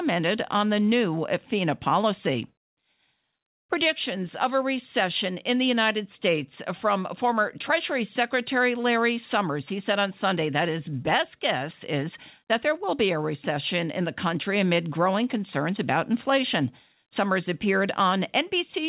commented on the new FINA policy. Predictions of a recession in the United States from former Treasury Secretary Larry Summers. He said on Sunday that his best guess is that there will be a recession in the country amid growing concerns about inflation. Summers appeared on NBC's